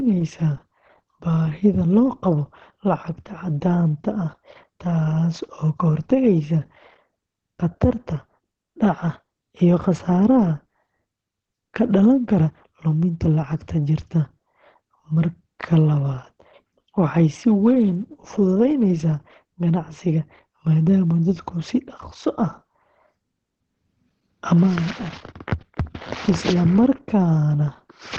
yaraynaysaa baahida loo qabo lacag caddaan ah, taasoo ka hortagaysa khatarta dhaca iyo khasaaraha ka dhalan kara luminta lacagta jirta. Marka labaad, waxay si weyn u fududaynaysaa ganacsiga, maadaama dadku si dhaqso ah, ammaan ah, isla markaana